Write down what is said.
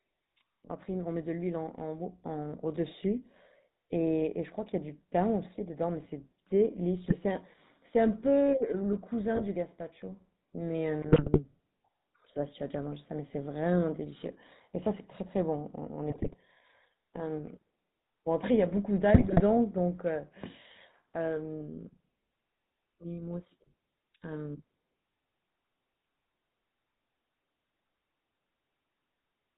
Après, on met de l'huile en, en haut- en- au-dessus. Et, et je crois qu'il y a du pain aussi dedans, mais c'est délicieux. C'est un, c'est un peu le cousin du gazpacho. Mais euh, je sais pas si tu as déjà mangé ça, mais c'est vraiment délicieux. Et ça, c'est très très bon en, en été. Euh, bon, après, il y a beaucoup d'ail dedans, donc... euh, euh, oui, moi aussi. Euh,